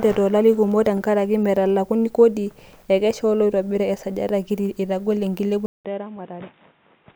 too lari kumok tenkaraki metalakuni kodi, ekesha latobirak tesajati kiti eitagol enkilepunoto eramatare.